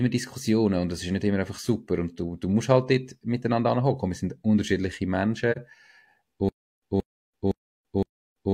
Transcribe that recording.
Diskussionen und das ist nicht immer einfach super und du, du musst halt dort miteinander anhocken. Wir sind unterschiedliche Menschen